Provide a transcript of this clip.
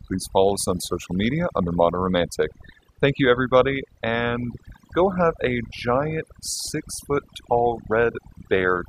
please follow us on social media under Modern Romantic. Thank you, everybody, and go have a giant six foot tall red bear